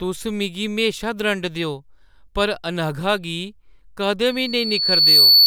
तुस मिगी म्हेशा द्रंडदे ओ, पर अनघा गी कदें बी नेईं निक्खरदे ओ?